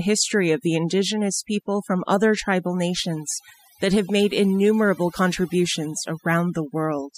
history of the indigenous people from other tribal nations that have made innumerable contributions around the world.